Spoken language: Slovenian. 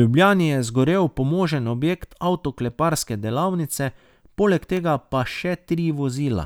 Ljubljani je zgorel pomožen objekt avtokleparske delavnice, poleg tega pa še tri vozila.